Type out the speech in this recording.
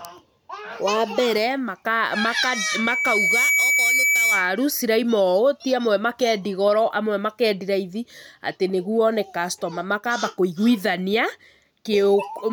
Wa mbere, makauga, okorwo nĩ ta waru ciraima ũũ, ti amwe makendi goro, amwe makendi raithi nĩguo one customer. Makaamba kũiguithania